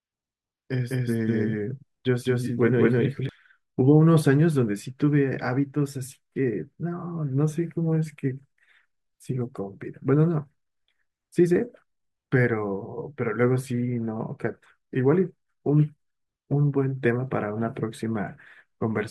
este, yo sí, bueno, híjole, hubo unos años donde sí tuve hábitos así que, no, no sé cómo es que sigo con vida. Bueno, no, sí sé, pero, pero luego sí, no, Kat. Igual y un Un buen tema para una próxima conversación